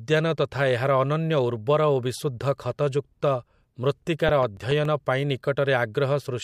ଉଦ୍ୟାନ ତଥା ଏହାର ଅନନ୍ୟ ଉର୍ବର ଓ ବିଶୁଦ୍ଧ ଖତଯୁକ୍ତ ମୃତ୍ତିକାର ଅଧ୍ୟୟନ ପାଇଁ ନିକଟରେ ଆଗ୍ରହ